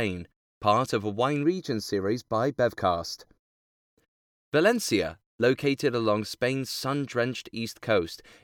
Spain, part of a wine region series by Bevcast. Valencia, located along Spain's sun drenched east coast,